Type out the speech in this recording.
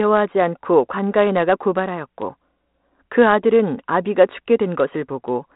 두려워하지 않고 관가에 나가 고발하였고 그 아들은 아비가 죽게 된 것을 보고